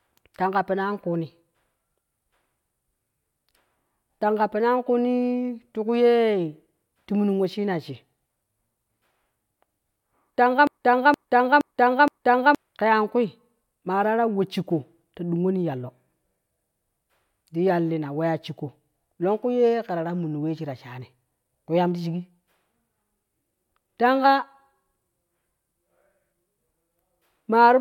tanga penaa an kuuni tanga penaa an kuunii ti ku-ye-ti munin weshinai shi, tanga ke an kui maa tara we shigko ta dungu ni yallo, ti yallina wee ya shigko longku ye ke tara munni we shi taraa shaani, ku yam ti shigi tanga maa